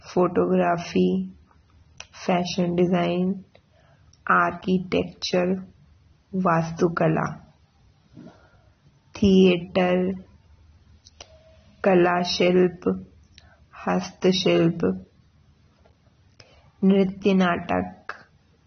Photography, fashion design, architecture, वास्तुकला, theatre कलाशिल्प। हस्तशिल्प, नृत्य नाटक,